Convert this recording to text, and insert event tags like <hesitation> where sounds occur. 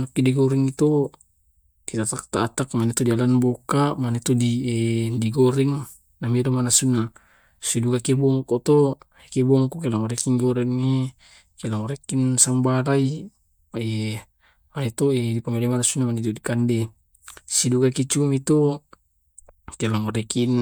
manuki digorengi to, ditatak-tatak, manitu dialaing buka, manitu di <hesitation> digoreng <unintelligible> nasunna. Sisidugaki bungkok to ki bungkok <unintelligible> goreng mi <unintelligible> sambal rai. <hesitation> manitu <hesitation> ripamai nasunna dikandei. <hesitation> Sisidugaki cumi to, <hesitation> kelang marekinen